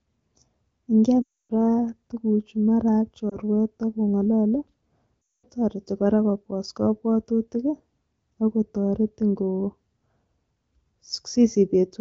Nkiaam koraa tukuchu mara ak chorwek akongolole kotoreti Koraa Kobos kobwotutik kii ak kotoretin koo sisich betut